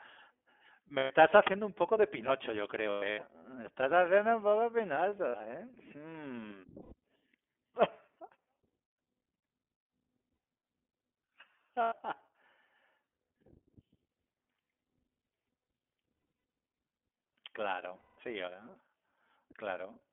Me estás haciendo un poco de Pinocho, yo creo, ¿eh? Me estás haciendo un poco de Pinocho, ¿eh? Hmm, claro, sí, ¿eh? claro.